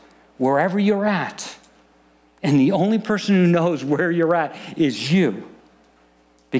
wherever you're at. And the only person who knows where you're at is you.